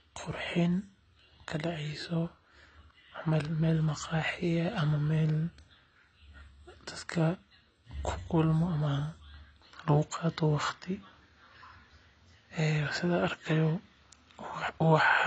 qurxin kadaceyso meel maqaaxi ah ama meel dadka ku kulmo oo laga qaato waqti